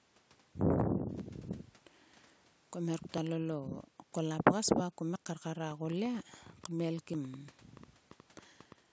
Kum her ktua lol o. kol a pgas. va kume karkar a golia kmelkim